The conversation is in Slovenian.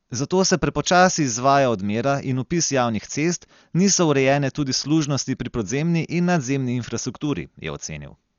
Zato se prepočasi izvaja odmera in vpis javnih cest, niso urejene tudi služnosti pri podzemni in nadzemni infrastrukturi, je ocenil.